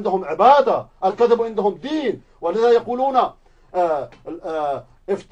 عندهم عبادة الكذب عندهم دين ولذا يقولون آآ آه، آآ آه، آه،